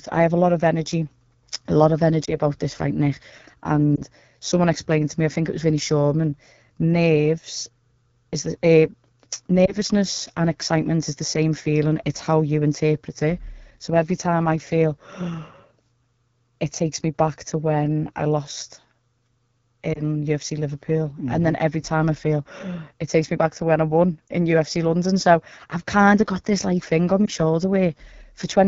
I have a lot of energy, a lot of energy about this fight, Nick, and someone explained to me, I think it was Vinnie Shoreman, nerves is the uh, nervousness and excitement is the same feeling. It's how you interpret it. So every time I feel, it takes me back to when I lost in UFC Liverpool. Mm-hmm. And then mm-hmm. every time I feel, it takes me back to when I won in UFC London. So I've kind of got this like thing on my shoulder where for 23